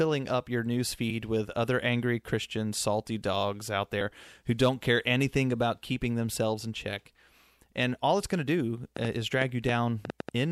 filling up your news feed with other angry Christian salty dogs out there who don't care anything about keeping themselves in check. And all it's going to do uh, is drag you down